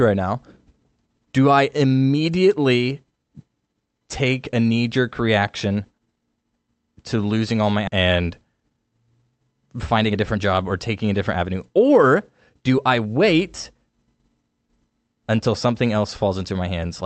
right now do I immediately take a knee jerk reaction to losing all my and finding a different job or taking a different avenue? Or do I wait until something else falls into my hands